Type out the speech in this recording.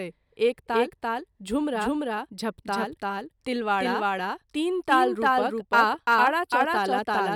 एक ताल, झूमरा, झपताल, तिलवाड़ा, तीन ताल रूपक आ आड़ाचौताला